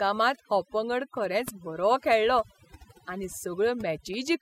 हंगामांत हो पंगड खरेंच बरो खेळ्ळो आनी सगळ्यो मॅचीय